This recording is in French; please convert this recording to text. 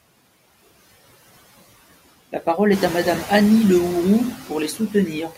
La parole est à Madame Annie Le Houerou, pour les soutenir.